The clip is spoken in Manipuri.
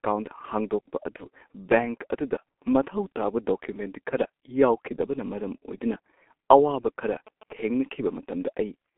ꯑꯦꯀꯥꯎꯟꯠ ꯍꯥꯡꯗꯣꯛꯄ ꯑꯗꯨ ꯕꯦꯡꯛ ꯑꯗꯨꯗ ꯃꯊꯧ ꯇꯥꯕ ꯗꯣꯀꯨꯃꯦꯟꯠ ꯈꯔ ꯌꯥꯎꯈꯤꯗꯕꯅ ꯃꯔꯝ ꯑꯣꯏꯗꯨꯅ ꯑꯋꯥꯕ ꯈꯔ ꯊꯦꯡꯅꯈꯤꯕ ꯃꯇꯝꯗ ꯑꯩ